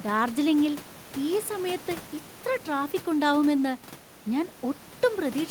ഡാര്‍ജിലിങ്ങില്‍ ഈ സമയത്ത് ഇത്ര ട്രാഫിക്ക് ഉണ്ടാവും എന്ന് ഞാൻ ഒട്ടും പ്രതീക്ഷിച്ചില്ല.